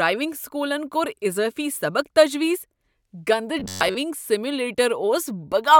driving سکولن کوٚر اضٲفی سبق تجویز، گندٕ ڈرائیونگ سایمولیٹر اوس بغاوتس